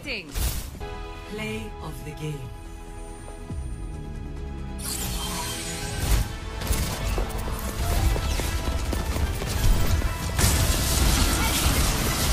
Greetings. Play of the game.